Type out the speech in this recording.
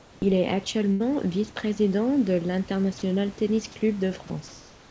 Il est actuellement vice-président de l'International Tennis Club de France.